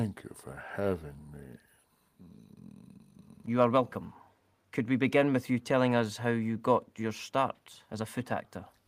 you for having me. You are welcome. Could we begin with you telling us how you got your start as a foot actor?